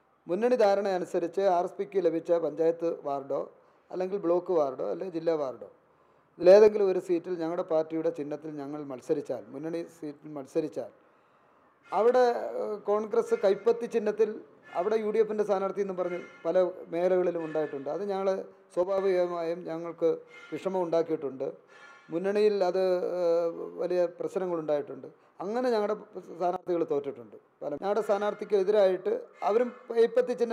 മുന്നണി ധാരണ അനുസരിച്ച് ആർ എസ് പിക്ക് ലഭിച്ച പഞ്ചായത്ത് വാർഡോ അല്ലെങ്കിൽ ബ്ലോക്ക് വാർഡോ അല്ലെങ്കിൽ ജില്ലാ വാർഡോ ഇതിലേതെങ്കിലും ഒരു സീറ്റിൽ ഞങ്ങളുടെ പാർട്ടിയുടെ ചിഹ്നത്തിൽ ഞങ്ങൾ മത്സരിച്ചാൽ മുന്നണി സീറ്റിൽ മത്സരിച്ചാൽ അവിടെ കോൺഗ്രസ് കൈപ്പത്തി ചിഹ്നത്തിൽ അവിടെ യു ഡി എഫിൻ്റെ സ്ഥാനാർത്ഥി എന്ന് പറഞ്ഞ് പല മേഖലകളിലും ഉണ്ടായിട്ടുണ്ട് അത് ഞങ്ങൾ സ്വാഭാവികമായും ഞങ്ങൾക്ക് വിഷമം ഉണ്ടാക്കിയിട്ടുണ്ട് മുന്നണിയിൽ അത് വലിയ പ്രശ്നങ്ങളുണ്ടായിട്ടുണ്ട് അങ്ങനെ ഞങ്ങളുടെ സ്ഥാനാർത്ഥികൾ തോറ്റിട്ടുണ്ട് പല ഞങ്ങളുടെ സ്ഥാനാർത്ഥിക്ക് എതിരായിട്ട് അവരും കൈപ്പത്തി